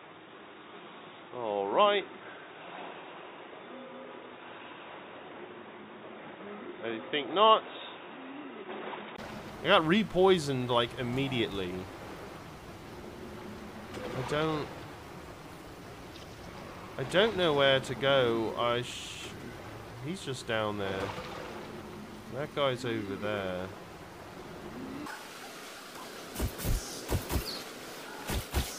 think not. I got re-poisoned like, immediately. I don't... I don't know where to go. I He's just down there. That guy's over there.